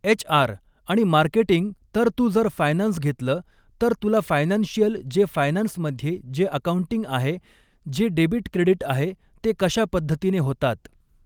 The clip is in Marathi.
एचआर आणि मार्केटिंग तर तू जर फायनान्स घेतलं तर तुला फायनान्शिअल जे फायनान्समध्ये जे अकाऊंटिंग आहे जे डेबिट क्रेडिट आहे ते कशा पद्धतीने होतात